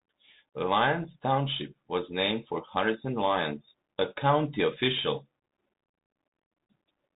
Lyons Township was named for Harrison Lyons, a county official.